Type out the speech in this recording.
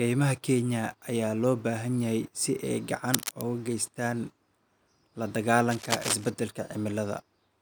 Kaymaha Kenya ayaa loo baahan yahay si ay gacan uga geystaan ??la dagaallanka isbeddelka cimilada.